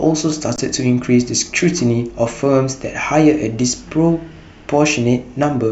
also started to increase the scrutiny of firms that hire A disproportionate number